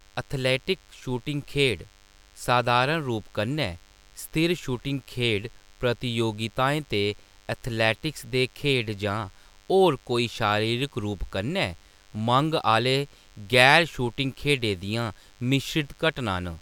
Athletic shooting खेढ सधारण रूप कन्नै स्थिर शूटिंग खेढ प्रतियोगिताएं ते एथलेटिक्स दे खेढ जां होर कोई शारीरिक रूप कन्नै मंग आह्‌‌‌ले गैर-शूटिंग खेढें दियां मिश्रत घटनां न।